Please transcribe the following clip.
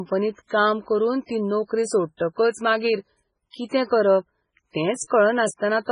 कंपनींत काम करून ती नोकरी सोडटकच मागीर कितें करप तेंच कळनासतना